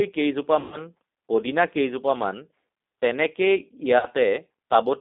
কেইজোপা পদিনা কেইজোপামান, তেনেকেই ইয়াতে টাবতেই